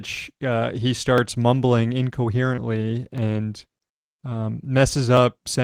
which uh, he starts mumbling incoherently and um, messes up